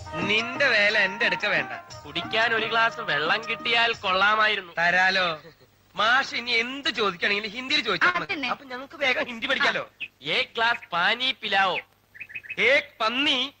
നിന്റെ വേല എന്റെ അടുക്ക വേണ്ട കുടിക്കാൻ ഒരു ഗ്ലാസ് വെള്ളം കിട്ടിയാൽ കൊള്ളാമായിരുന്നു തരാലോ മാഷ് ഇനി എന്ത് ചോദിക്കണമെങ്കിൽ ഹിന്ദിയിൽ ചോദിച്ചാൽ അപ്പൊ ഞങ്ങൾക്ക് വേഗം ഹിന്ദി പഠിക്കാലോ ഏക് ഗ്ലാസ് പാനി പിലാവോ ഏക് പന്നി